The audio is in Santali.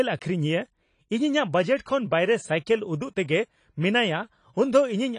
ᱟᱹᱠᱷᱨᱤᱧᱤᱭᱟᱹ ᱤᱧ ᱤᱧᱟᱹᱜ ᱵᱟᱡᱮᱴ ᱠᱷᱚᱱ ᱵᱟᱭᱨᱮ ᱥᱟᱭᱠᱮᱞ ᱩᱫᱩᱜ ᱛᱮᱜᱮ ᱢᱮᱱᱟᱭᱟ ᱩᱱᱫᱚ ᱤᱧᱤᱧ